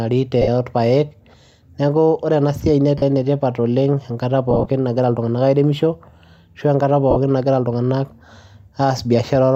aikunari torpaek. Neeku ore enasiai netaa enetipat oleng' enkata pookin nagira iltung'anak airemisho, ashu enkata pookin nagira iltung'anak aas biashara